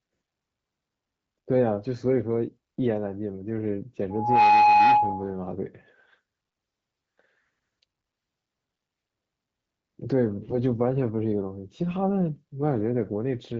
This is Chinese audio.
对呀、就所以说一言难尽嘛，就是简直做的就是驴唇不对马嘴。对，不就完全不是一个东西。其他的我感觉在国内吃